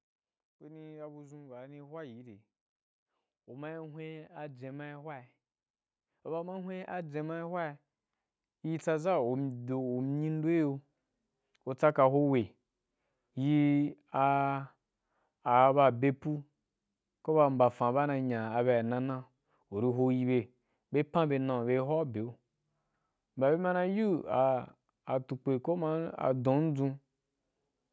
wani budʒun waa nī hwayi gi re. U mai hwen ajen mai hwai ri tsaʒan yo u do u myi do giyo u’tsaka ho yi a a aba abepu ko ba mbafan ba na nya byena be nau be hwau beu mbya bema na yiu atukpe ko ma adon ndʒun